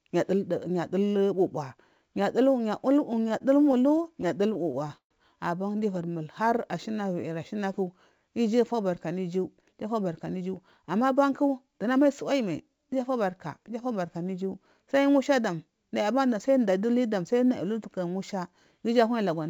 yu adula bubuwa yu adula umebe yu adula bubuwa bau har ashina viriyi ashana iju afu barka anu iju iju afubaki anu iju ama abauku duna suwi ayimai iju afubarka iju afubarka sai ngusha dan naya ban sai inda dili sai naya ulu taga ngusha ku iju anayi lagu ana